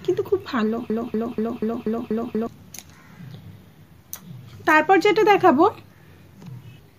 কিন্তু খুব ভালো তারপর যেটা দেখাবো